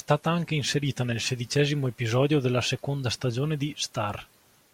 stata anche inserita nel sedicesimo episodio della seconda stagione di "Star".